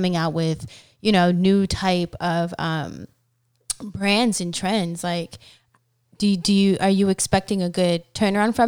out with, you know, new type of um, brands and trends. Like do you, do you are you expecting a good turnaround from